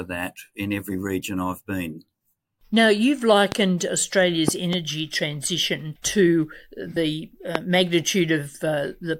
that in every region I've been. Now, you've likened Australia's energy transition to the uh, magnitude of uh, the